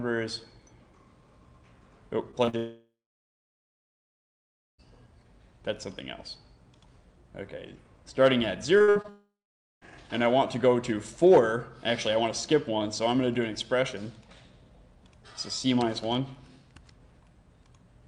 numbers. Oh, plugged That's something else. Okay, starting at zero, and I want to go to four. Actually, I want to skip one, so I'm going to do an expression. So c minus one.